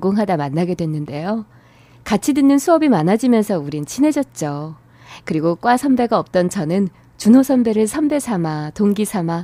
전공하다 만나게 됐는데요. 같이 듣는 수업이 많아지면서 우린 친해졌죠. 그리고 과 선배가 없던 저는 준호 선배를 선배 삼아, 동기 삼아